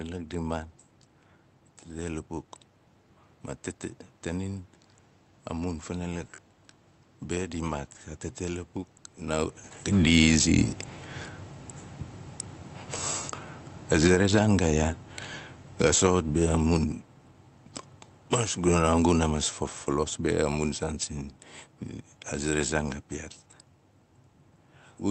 funalik di maat a tete lapuk ma ta- ta- tanin a mun funalik be di maat. a mun tete lapuk di izi a ze ra zaang ga iyaan ga soxot be a mun guna naxam guna maas f- falos be a mun saan sin. aze ra zaan ga piyaat. Gu